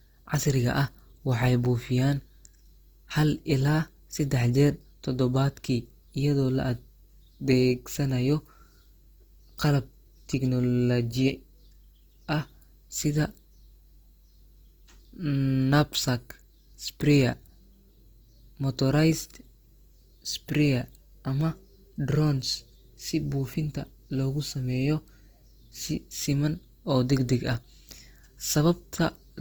casriga ah waxay buufiyaan 1 ilaa 3 jeer toddobaadkii iyadoo la adeegsanayo qalab tignooloji ah sida knapsack sprayer, motorized sprayer ama drones si buufinta loogu sameeyo si siman oo degdeg ah. Sababta